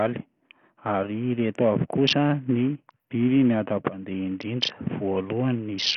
ary ireto avy kosa ny biby miadam-pandeha indrindra: voalohany ny